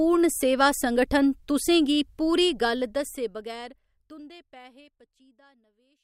पूर्ण सेवा संगठन तुसें गी पूरी गल्ल दस्से बगैर तुं'दे पैहे पचीदा नवेश